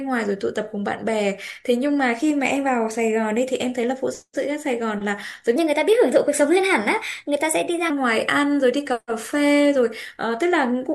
ngoài rồi tụ tập cùng bạn bè thế nhưng mà khi mà em vào Sài Gòn đi thì em thấy là phụ nữ ở Sài Gòn là giống như người ta biết hưởng thụ cuộc sống hơn hẳn á người ta sẽ đi ra ngoài ăn rồi đi cà phê rồi ờ, tức là cũng